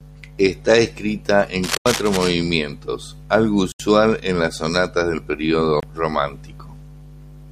Está escrita en cuatro movimientos, algo usual en las sonatas del período romántico.